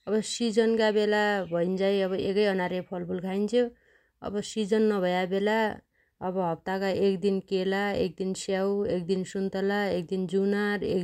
अब सिजनगा बेला भइन्झाइ अब एगै अनार्या फलफुल खाइन्छ्यो । अब सिजन नभया बेला अब हप्तागा एग दिन केला एग दिन स्याउ एगदिन सुन्तला एगदिन जुनार